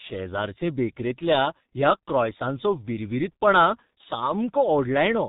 शेजारचे बेकरेंतल्या ह्या क्रॉयसांचो विरविरीतपणा सामको ओडलायणो.